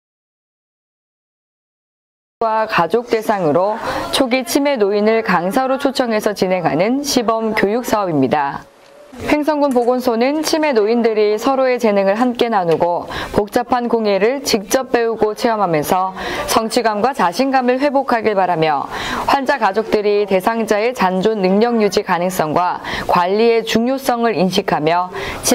노인과 가족 대상으로 초기 치매 노인을 강사로 초청해서 진행하는 시범 교육 사업입니다. 횡성군 보건소는 치매 노인들이 서로의 재능을 함께 나누고 복잡한 공예를 직접 배우고 체험하면서 성취감과 자신감을 회복하길 바라며 환자 가족들이 대상자의 잔존 능력 유지 가능성과 관리의 중요성을 인식하며